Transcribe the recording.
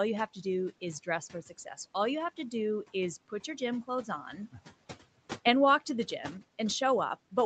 you have to do is dress for success. All you have to do is put your gym clothes on and walk to the gym and show up. But